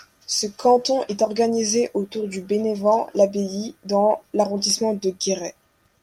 Ce canton est organisé autour de Bénévent-l'Abbaye dans l'arrondissement de Guéret.